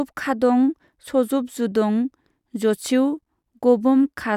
गबोबखादं सजुबजुदं जचीउ गबोमखाजखाबखायि।